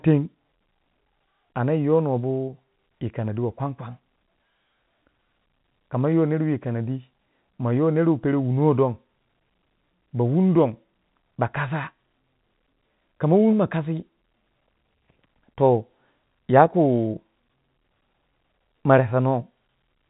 teng anda i yo nuwa bu yi kanadi wa kwankwan ka mayo nerwu yo yi kanadi mayo ner wi pere wuniwai don ba wun don ba kasa, ka ma wun ma kasi toh yaku ma resanu.